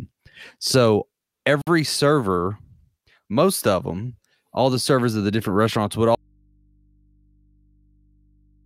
So every server most of them, all the servers of the different restaurants would drinkers,